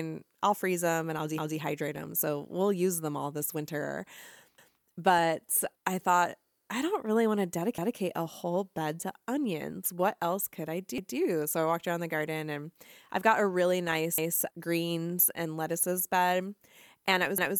I'll freeze them and I'll dehydrate them. So we'll use them all this winter. But I thought, I don't really want to dedicate a whole bed to onions. What else could I do? So I walked around the garden and I've got a really nice greens and lettuces bed. And I was